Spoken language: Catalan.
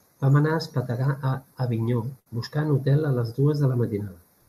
vam anar a espetegar a Avinyó buscant hotel a les dues de la matinada.